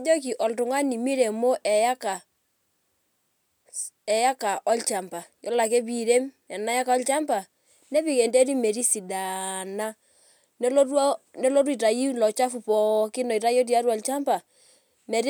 Kajoki oltungani mire no eeka eeka olchamba, yiolo ake piirem enaeka olchamba nepik enterit metisidana nelotu aitau ilochafu pookin oitawuo tiatua olchamba